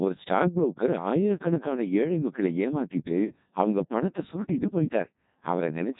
ஒரு stock broker ஆயிரக்கணக்கான ஏழை மக்கள ஏமாத்திட்டு அவங்க பணத்த சுருட்டிட்டு போயிட்டார், அவர